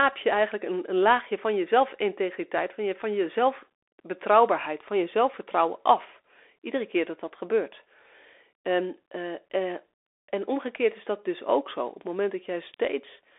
je eigenlijk een, een laagje van je zelfintegriteit, van je, van je zelfbetrouwbaarheid, van je zelfvertrouwen af. Iedere keer dat dat gebeurt. En, eh, eh, en omgekeerd is dat dus ook zo. Op het moment dat jij steeds